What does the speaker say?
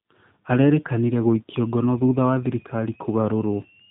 Arerĩkanire gũikio ngono thutha wa thirikari kũgarũrwo